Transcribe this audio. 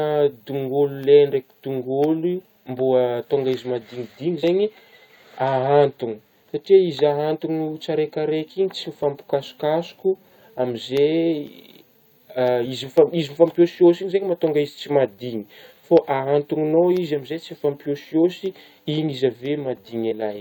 dongolo lay ndraiky dongolo mba ahatonga azy mahadignidigny zegny ahantogna satria izy ahantogno tsiraikaraika igny tsy mifampikasokasoko amin'zey izy-izy mifampihôsihôsy tsy mahadigny fô ahantognao izy amin'izey tsy mifampihôsihôsy igny izy avy eo madigny elaela.